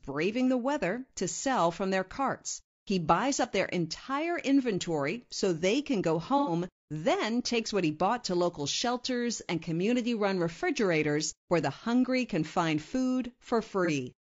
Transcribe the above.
braving the weather to sell from their carts. He buys up their entire inventory so they can go home, then takes what he bought to local shelters and community run refrigerators where the hungry can find food for free.